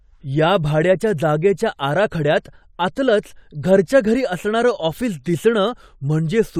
या भाड्याच्या जागेच्या आराखड्यात आतलंच घरच्या घरी असणारं ऑफिस दिसणं म्हणजे